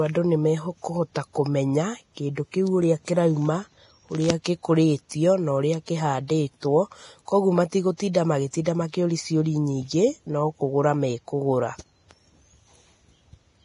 andũ nĩ mekũhota kũmenya kĩndũ kĩu ũrĩa kĩrauma, ũrĩa gĩkũrĩtio na ũrĩa kĩhandĩtwo, koguo matigũtinda magĩtinda makĩũri ciũri nyingĩ, no kũgũra mekũgũra.